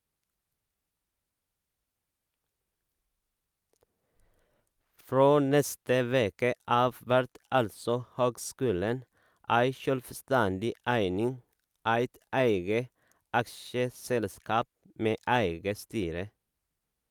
Frå neste veke av vert altså høgskulen ei sjølvstendig eining, eit eige aksjeselskap med eige styre.